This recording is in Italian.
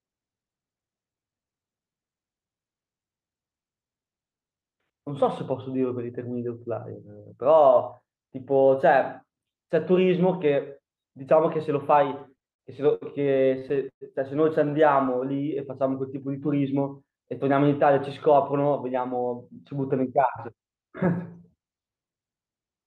Non so se posso dirlo per i termini di outline, eh, però tipo, cioè, c'è turismo che diciamo che se lo fai, che se, lo- che se- cioè, se noi ci andiamo lì e facciamo quel tipo di turismo e torniamo in Italia, ci scoprono, vediamo, ci buttano in casa.